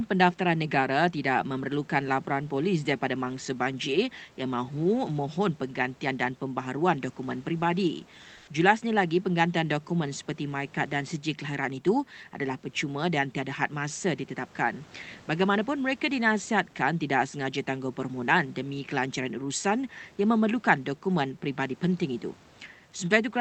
Pendaftaran Negara tidak memerlukan laporan polis daripada mangsa banjir yang mahu mohon penggantian dan pembaharuan dokumen peribadi. Jelasnya lagi penggantian dokumen seperti MyCard dan sejik kelahiran itu adalah percuma dan tiada had masa ditetapkan. Bagaimanapun mereka dinasihatkan tidak sengaja tangguh permohonan demi kelancaran urusan yang memerlukan dokumen peribadi penting itu. Sementara itu